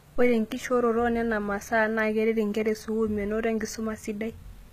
Ore enkishooroto oo nena masaa na keret nkera e sukuul menoto enkisuma sidia